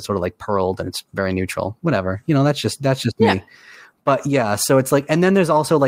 sort of like pearled and it's very neutral. Whatever. You know, that's just that's just yeah. me. But yeah, so it's like and then there's also like